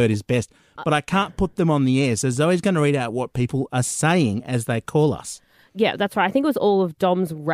bird is best, but I can't put them on the air, so Zoe's going to read out what people are saying as they call us. Yeah, that's right. I think it was all of Dom's